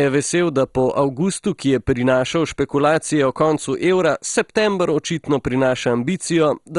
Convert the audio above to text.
je vesel, da po avgustu, ki je prinašal špekulacije o koncu evra, september očitno prinaša ambicijo, da